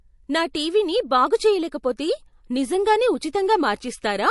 నా టీవీని బాగుచేయలేకపోతే నిజంగానే ఉచితంగా మార్చిస్తారా?